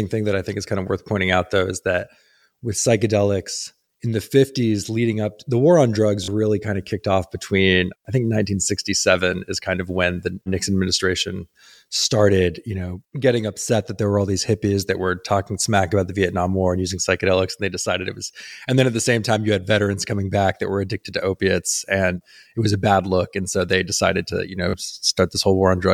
thing that I think is kind of worth pointing out, though, is that with psychedelics, in the 50s leading up the war on drugs really kind of kicked off between i think 1967 is kind of when the nixon administration started you know getting upset that there were all these hippies that were talking smack about the vietnam war and using psychedelics and they decided it was and then at the same time you had veterans coming back that were addicted to opiates and it was a bad look and so they decided to you know start this whole war on drugs